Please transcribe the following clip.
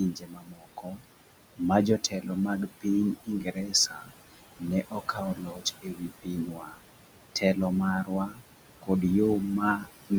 pinje mamoko ma jotelo mag piny ingeresa ne okawo loch e wi pinywa . Telo marwa kod yoo mane